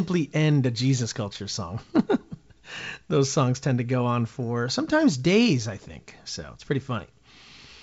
simply end a Jesus culture song. Those songs tend to go on for sometimes days, I think. So it's pretty funny.